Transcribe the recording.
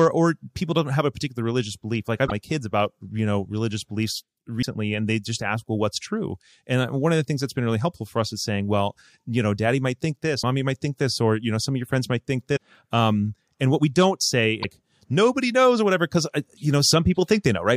or people don't have a particular religious belief. Like I've my kids about you know religious beliefs recently and they just ask well what's true and uh, one of the things that's been really helpful for us is saying well you know daddy might think this mommy might think this or you know some of your friends might think um, and what we don't say like nobody knows or whatever because uh, you know some people think they know right